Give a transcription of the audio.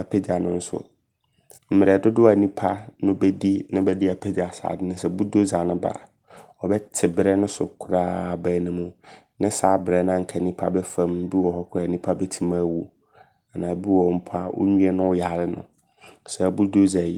apagya no nso mmerɛ dodoɔ nipa ko bɛdi ne bɛde apagya saa ade no sɛ bulldozer no nya ba a ɔbɛte berɛ no so koraa aba animu. Ne saa brɛ no nka nipa bɛfam no bi wɔ hɔ koraa nka nipa bɛtim awu. Anaa bi wɔ hɔ mpo a wo nwie ne woyare no. Saa bulldozer yi